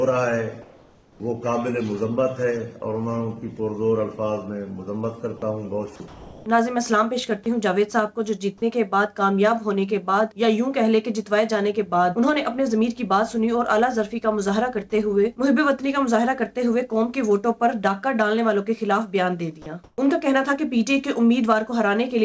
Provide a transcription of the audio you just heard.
रहा है वो काबिल मजम्मत है और मैं उनकी पुरजोर अल्फाज में मजम्मत करता हूँ बहुत शुक्रिया नाजिम इस्लाम पेश करती हूँ जावेद साहब को जो जीतने के बाद कामयाब होने के बाद या यूँ कह ले के जितवाए जाने के बाद उन्होंने अपने जमीर की बात सुनी और अला जरफी का मुजाहरा करते हुए मुहब वतनी का मुजाहरा करते हुए कौम के वोटों पर डाका डालने वालों के खिलाफ बयान दे दिया उनका कहना था की पीटीए के उम्मीदवार को हराने के